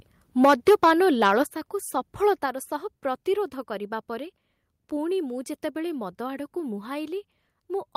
ମଦ୍ୟପାନ ଲାଳସାକୁ ସଫଳତାର ସହ ପ୍ରତିରୋଧ କରିବା ପରେ, ପୁଣି ମୁଁ ଯେତେବେଳେ ମଦ ଆଡ଼କୁ ମୁହାଁଇଲି, ମୁଁ